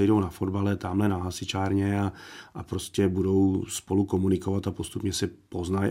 sejdou na fotbale, tamhle na hasičárně a, a prostě budou spolu komunikovat a postupně se poznají